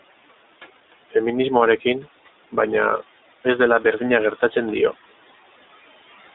Feminismoarekin, baina, ez dela berdina gertatzen dio.